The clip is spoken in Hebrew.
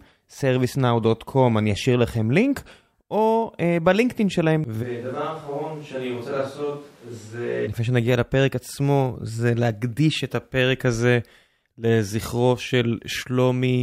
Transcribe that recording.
servicenow.com, אני אשאיר לכם לינק, או אה, בלינקדאין שלהם. ודבר אחרון שאני רוצה לעשות, זה, לפני שנגיע לפרק עצמו, זה להקדיש את הפרק הזה לזכרו של שלומי